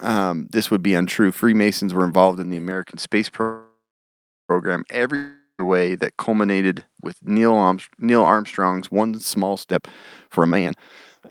um, this would be untrue. Freemasons were involved in the American space program every the way that culminated with Neil, Neil Armstrong's one small step for a man